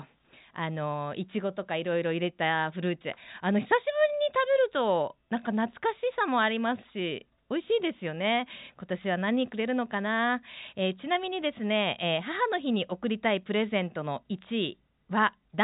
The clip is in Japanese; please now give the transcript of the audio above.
あのいちごとかいろいろ入れたフルーチェあの久しぶりに食べるとなんか懐かしさもありますし美味しいですよね今年は何くれるのかな、えー、ちなみにですね、えー、母の日に贈りたいプレゼントの1位は